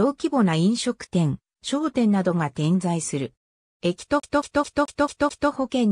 規模な飲食店、商店などが点在する。駅と保険